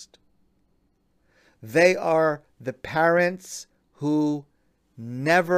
They are the parents who never